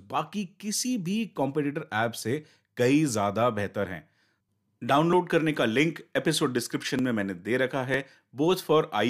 बाकी किसी भी कॉम्पिटिटर ऐप से कई ज़्यादा बेहतर हैं डाउनलोड करने का लिंक एपिसोड डिस्क्रिप्शन में मैंने दे रखा है बोथ फॉर